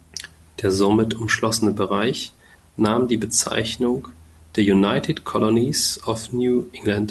Der somit umschlossene Bereich nahm die Bezeichnung „The United Colonies of New England“